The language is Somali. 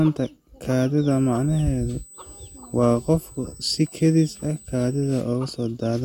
kaadida macnaheedu waa qofku si kedis ah ayuu kaadida uga soo